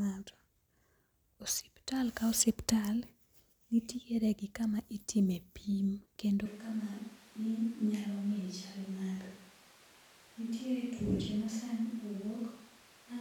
ng'ato. Osiptal ka osiptal nitiere gi kama itime pim kendo kama inyalo ng'e chal mari. Nitiere tuoche masani owuok